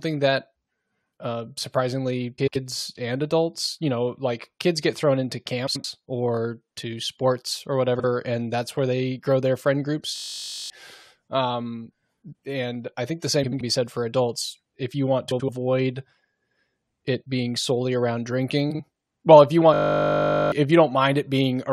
something that uh, surprisingly kids and adults you know like kids get thrown into camps or to sports or whatever and that's where they grow their friend groups um, and i think the same can be said for adults if you want to avoid it being solely around drinking well if you want if you don't mind it being